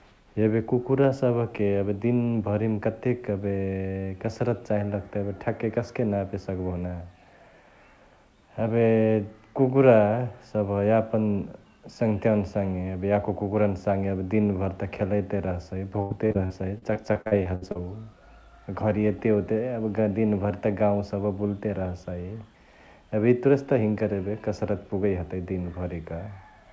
एबे कुकुरसभके एबे दिनभरिमा कतेक एबे कसरत चाही लगतई एबे ठ्याकै कस्के नापे सकबहु ना । एबे कुकुरासभ यापन सङ्हातीयावनी सङे एबे याको कुकुरनी सङे एबे दिनभरी एबे खेलाईते रहसई, भोकते रहसई, चकचकाई हसउ, घरी एतेओते एबे ए दिनभरी त गाउ सभ त बुलते रहसई । एबे एतुरे त हिनकर एबे कसरत पुगै हतै दिनभरी क।